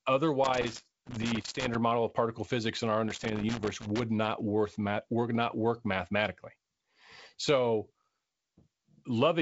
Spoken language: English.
Otherwise, the standard model of particle physics and our understanding of the universe would not worth ma- would not work mathematically. So, love